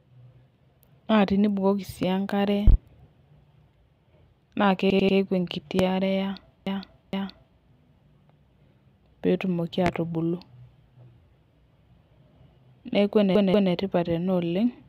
naa tenibukoki sii enkare naa keeku enkiti are eya petumoki aa tubulu neeku enetipat ena oleng